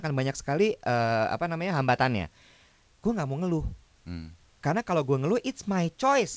akan banyak sekali uh, apa namanya hambatannya gue nggak mau ngeluh hmm. karena kalau gue ngeluh it's my choice